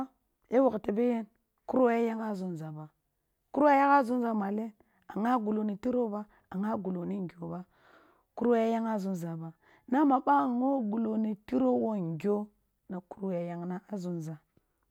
ya wogh tebe yen kuno yay agha nzumza ba, kuro yagha nzumza malen a gha gull oni tiro ba, a gha gulto ni ngyo ba kuro ga yagha nzumza ba. Kuro yay agha nzumza malen a gha gull oni tiro ba, a gha gull oni ngyo ba kuro yay agha nzumza ba, na ma bag ho gulo ni tiro wo ngyo, na kuro ya yangna a zumza.